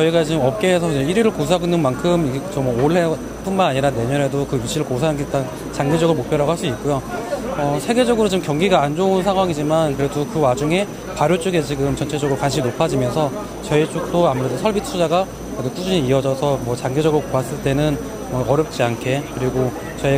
저희가 지금 업계에서 이제 1위를 고수하고 있는 만큼 좀 올해뿐만 아니라 내년에도 그 위치를 고수하는 게 일단 장기적으로 목표라고 할 수 있고요. 어, 세계적으로 지금 경기가 안 좋은 상황이지만 그래도 그 와중에 발효 쪽에 지금 전체적으로 관심이 높아지면서 저희 쪽도 아무래도 설비 투자가 꾸준히 이어져서 뭐 장기적으로 봤을 때는 어, 어렵지 않게 그리고 저희가